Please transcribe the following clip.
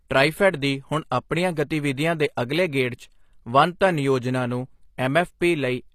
ਟਰਾਈਫ਼ੈੱਡ ਦੀ ਹੁਣ ਆਪਣੀਆਂ ਗਤੀਵਿਧੀਆਂ ਦੇ ਅਗਲੇ ਗੇੜ 'ਚ ਵਨ ਧਨ ਯੋਜਨਾ ਨੂੰ ਐੱਮਐੱਫ਼ਪੀ ਲਈ